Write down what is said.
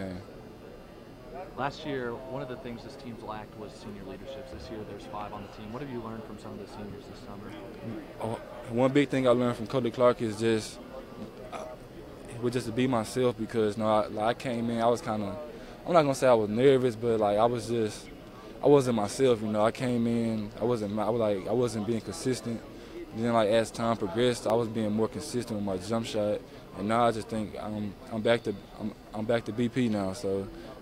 game. Last year, one of the things this team's lacked was senior leaderships. This year, there's five on the team. What have you learned from some of the seniors this summer? Oh, one big thing I learned from Coty Clarke is just was just to be myself because you know, I, like, I came in, I was kind of, I'm not gonna say I was nervous, but like I was just, I wasn't myself. You know, I came in, I wasn't, I was like, I wasn't being consistent. Then like as time progressed, I was being more consistent with my jump shot, and now I just think I'm, I'm back to, I'm, I'm back to BP now. So